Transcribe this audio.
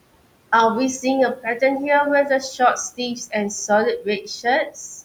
are we seeing a pattern here with the shorts sleeves and solid red shirts